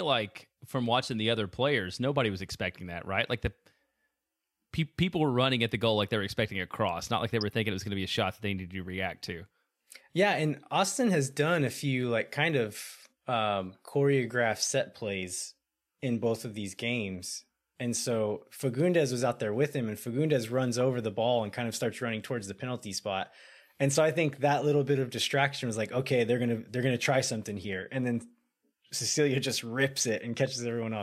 like from watching the other players, nobody was expecting that, right? Like the pe- people were running at the goal like they were expecting a cross, not like they were thinking it was going to be a shot that they needed to react to. Yeah, and Austin has done a few like kind of um, choreographed set plays in both of these games and so Fagundez was out there with him, and Fagundez runs over the ball and kind of starts running towards the penalty spot. And so I think that little bit of distraction was like, okay, they're gonna they're gonna try something here. And then Cecilio just rips it and catches everyone off